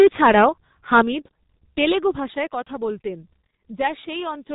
ছাড়াও হামিদ তেলুগু ভাষায় কথা বলতেন, যা সেই অঞ্চলের